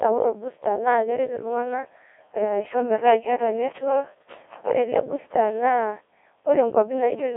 ore CS[booster]CS naa keret iltung'anak aisho metaa keeta CS[network]CS, ore ele CS[booster]CS naa ore inkwapi